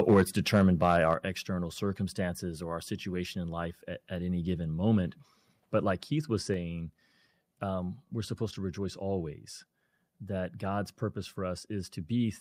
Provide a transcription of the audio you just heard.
or it's determined by our external circumstances or our situation in life at, at any given moment. But like Keith was saying, um, we're supposed to rejoice always that God's purpose for us is to be